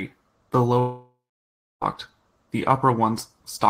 the lower long-stalked, the upper ones